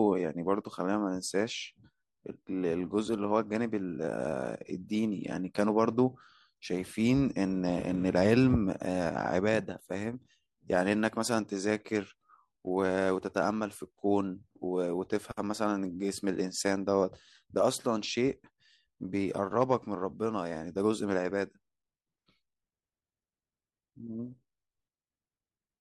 يعني برضو خلينا ما ننساش ال- الجزء اللي هو الجانب ال- آه، الديني يعني كانوا برضو شايفين ان ان العلم آه، عبادة فاهم يعني انك مثلا تذاكر و- وتتأمل في الكون و- وتفهم مثلا جسم الإنسان دوت ده أصلا شيء بيقربك من ربنا يعني ده جزء من العبادة مم.